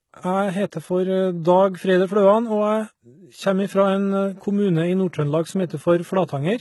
Jeg heter for Dag Freider Fløan, og jeg kjem ifra en kommune i Nord-Trøndelag som heter for Flatanger.